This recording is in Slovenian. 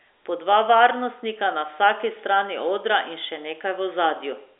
Po dva varnostnika na vsaki strani odra in še nekaj v ozadju.